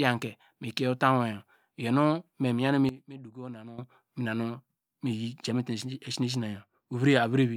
Odianke mi kie utamu wo iyor nu ku me mi yan okome duko oná nu mina avirivi.